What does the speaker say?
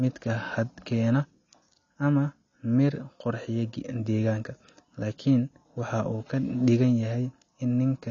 mid hadh keena, ama mid qurxiya deegaanka. Laakiin waxa uu ka dhigan yahay in ninkani